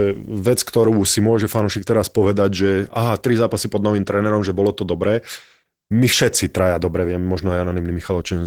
je vec, ktorú si môže fanúšik teraz povedať, že aha, tri zápasy pod novým trénerom, že bolo to dobré. My všetci traja dobre vieme, možno aj anonimný Michalovčen,